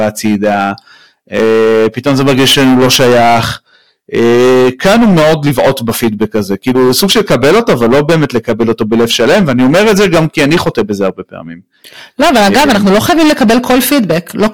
הצידה, אה, פתאום זה מרגיש שהוא לא שייך. אה, כאן הוא מאוד לבעוט בפידבק הזה, כאילו סוג של לקבל אותו, אבל לא באמת לקבל אותו בלב שלם, ואני אומר את זה גם כי אני חוטא בזה הרבה פעמים. לא, אבל אה, אגב, אנחנו לא חייבים לקבל כל פידבק, לא